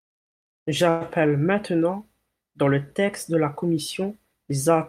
J’appelle maintenant, dans le texte de la commission, les